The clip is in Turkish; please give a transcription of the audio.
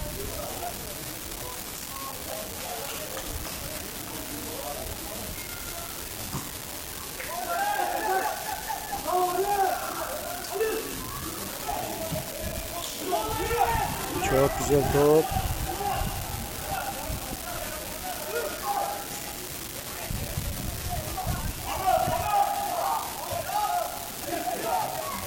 Güzel top.